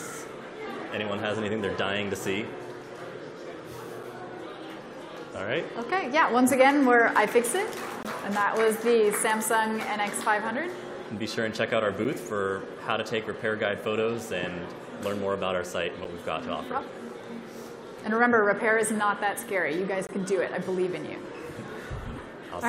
unless anyone has anything they're dying to see. All right. Okay, yeah, once again, we're iFixit, and that was the Samsung NX500. And be sure and check out our booth for how to take repair guide photos and learn more about our site and what we've got to offer. And remember, repair is not that scary. You guys can do it. I believe in you. Awesome.